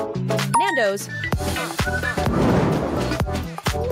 Nando's.